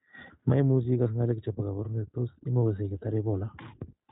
Maimuchi igas kalek chebo kabarunet tos imugaksei ketar Ebola?